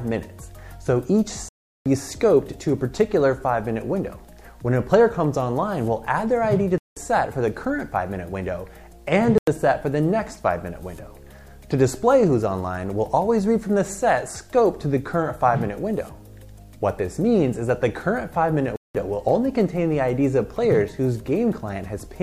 minutes. So each set be scoped to a particular five minute window. When a player comes online, we'll add their ID to set for the current five minute window and to the set for the next five minute window. To display who's online, we'll always read from the set scoped to the current five minute window. What this means is that the current 5 minute window will only contain the IDs of players whose game client has